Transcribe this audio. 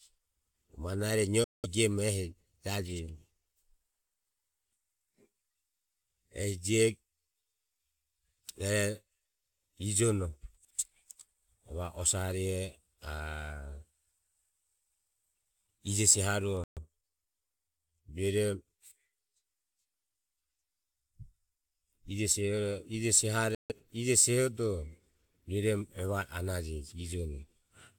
nioe manaire nioe gem ehi jajeji ehi jieog e ejono evare osa hariho eva ije seharuo ije seha. ije seharo, ije sehodo ero evare na anaje